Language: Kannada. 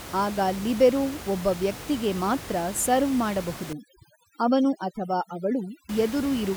ಆಗ ಲಿಬೆರೋ ಒಬ್ಬ ವ್ಯಕ್ತಿಗೆ ಮಾತ್ರ ಸರ್ವ್ ಮಾಡಬಹುದು, ಅವನು ಅಥವಾ ಅವಳು ಎದುರು ಇರುವ